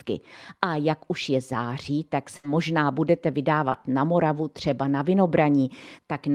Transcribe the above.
A jak už je září, tak se možná budete vydávat na Moravu, třeba na Vinobraní, tak